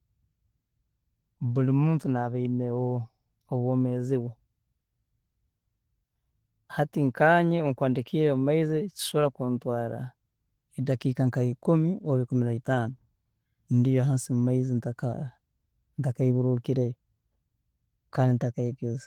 buli muntu naaba aineho obwoomeezi bwe, hati nkanye obu nkuba ndikiire mumaizi kisobola kuntwaara edakiika nkaikumi rundi ikumi naitaano ndiyo hansi mumaizi ntaka ntakaibururukire kandi ntakaikize.